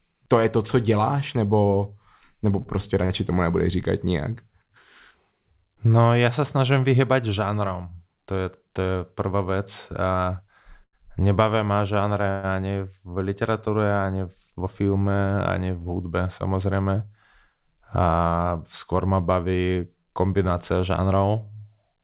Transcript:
to je to, co děláš, nebo, nebo prostě radši tomu nebudeš říkat nijak? No, já se snažím vyhybat žánrom. To je, to je prvá věc. A nebaví má žánry ani v literatuře, ani v filme, ani v hudbe samozřejmě. A skoro ma baví kombinace žánrov,